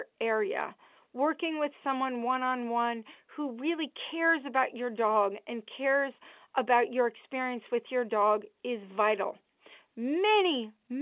area. Working with someone one on one who really cares about your dog and cares about your experience with your dog is vital. Many,